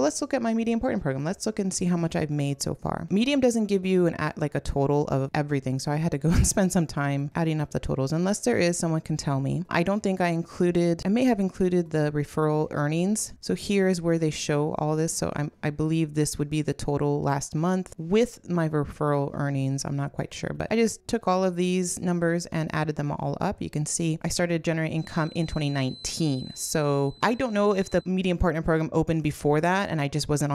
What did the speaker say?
let's look at my Medium Partner Program. Let's look and see how much I've made made so far. Medium doesn't give you an at like a total of everything. So I had to go and spend some time adding up the totals. Unless there is, someone can tell me. I don't think I included, I may have included the referral earnings. So here is where they show all this. So I'm, I believe this would be the total last month with my referral earnings. I'm not quite sure, but I just took all of these numbers and added them all up. You can see I started generating income in 2019. So I don't know if the Medium Partner Program opened before that and I just wasn't